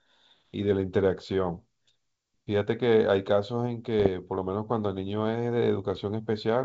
y de la interacción. Fíjate que hay casos en que, por lo menos cuando el niño es de educación especial,